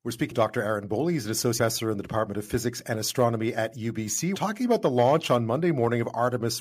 We're speaking Dr. Aaron Boley. He's an associate professor in the Department of Physics and Astronomy at UBC. talking about the launch on Monday morning of Artemis